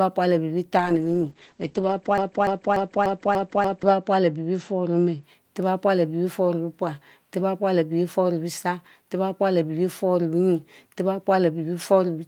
bapual lebi biechan lebienyie, Betep bapual bapual lebi biefurr le ome, Betep bapual lebi biefurr le biepual, Betep bapual lebi biefurr le biesarr, Betep bapual lebi biefurr le bienyie, Betep bapual lebi biefurr le